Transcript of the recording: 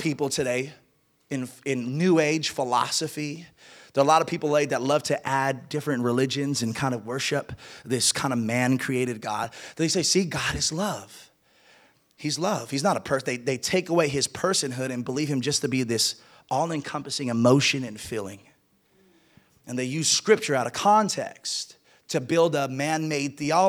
people today in, in New Age philosophy. There are a lot of people that love to add different religions and kind of worship this kind of man created God. They say, see, God is love. He's love. He's not a person. They, they take away his personhood and believe him just to be this all encompassing emotion and feeling. And they use scripture out of context to build a man made